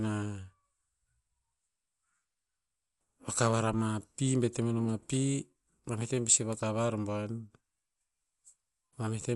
na, vakavar ama pi be temenom a pi. Mameh tem pasi vakavar buan. Mameh tem